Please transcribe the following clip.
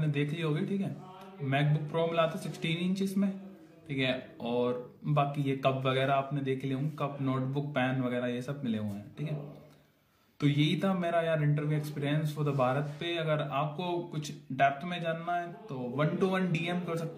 देख ली होगी ठीक है मैकबुक प्रो मिला था सिक्सटीन इंच इसमें ठीक है और बाकी ये कप वगैरह आपने देख लिए होंगे कप नोटबुक पेन वगैरह ये सब मिले हुए हैं ठीक है तो यही था मेरा यार interview experience for the Bharat पे अगर आपको कुछ डेप्थ में जानना है तो वन टू वन डीएम कर सकते